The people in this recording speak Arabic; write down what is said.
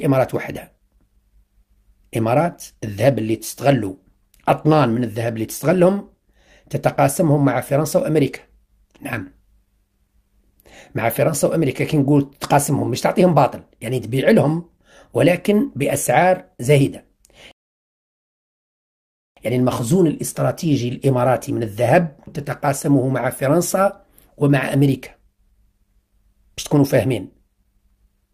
الامارات وحدها الامارات الذهب اللي تستغلوا اطنان من الذهب اللي تستغلهم تتقاسمهم مع فرنسا وامريكا نعم مع فرنسا وامريكا كي نقول تقاسمهم مش تعطيهم باطل يعني تبيع لهم ولكن باسعار زهيده يعني المخزون الاستراتيجي الاماراتي من الذهب تتقاسمه مع فرنسا ومع امريكا باش تكونوا فاهمين